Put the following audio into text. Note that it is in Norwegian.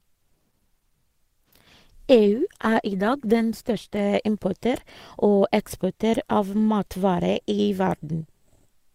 EU er i dag den største importør og eksportør av matvarer i verden.